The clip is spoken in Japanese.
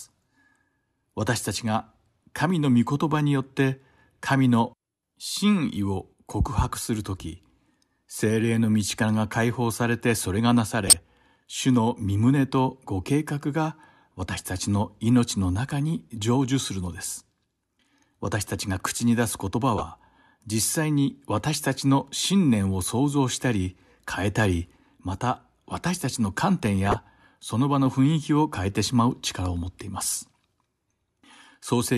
私たちが神の御言葉によって神の真意を告白するとき、精霊の道からが解放されてそれがなされ、主の身胸とご計画が私たちの命の中に成就するのです。私たちが口に出す言葉は、実際に私たちの信念を想像したり、変えたり、また私たちの観点やその場の雰囲気を変えてしまう力を持っています。創世